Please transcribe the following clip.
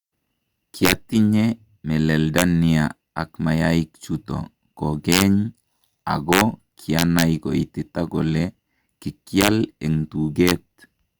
Kiatinye melelda nia ak mayayik chuto kokeeny ako kianai koitita kole kikyaal en tukeet